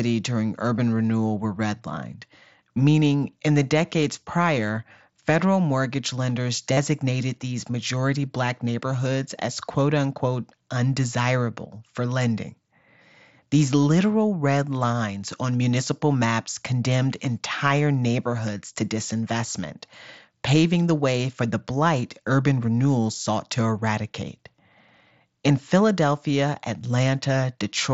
during urban renewal were redlined, meaning in the decades prior, federal mortgage lenders designated these majority black neighborhoods as quote unquote undesirable for lending. These literal red lines on municipal maps condemned entire neighborhoods to disinvestment, paving the way for the blight urban renewal sought to eradicate. In Philadelphia, Atlanta, Detroit,